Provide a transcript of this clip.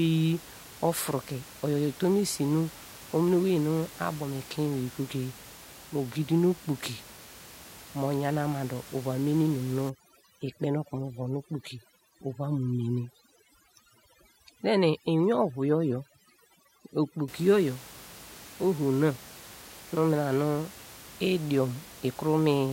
owey ofuru ke oyor utum esi nu omini owey nu abo mu ekein ewey goge ogidin nu okpoki mo yana mo dor uva mene inum nu ikpen okunu mu von okpoki uvan mu mene, inwin ovu yor yor okpoki yor yor oho na mina nu idiom ikuru